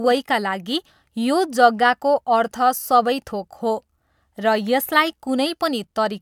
दुवैका लागि यो जग्गाको अर्थ सबै थोक हो र यसलाई कुनै पनि